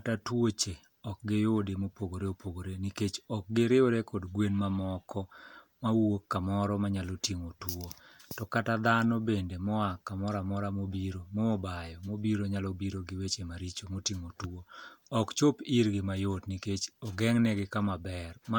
kata tuoche ok giyudo mopogore opogore nikech ok giriwre kod gwen mamoko mawuok kamoro ma nyalo ting'o tuo. To kata dhano bende moa kamora mora mobiro mobayo mobiro nyalo biro gi weche maricho moting'o tuo. Ok chop irgi mayot nikech ogeng'ne gi kama ber, ma